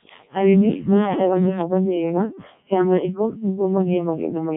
Arĩmi mahandaga mĩramba mĩega ya marigũ nĩguo magĩe magetha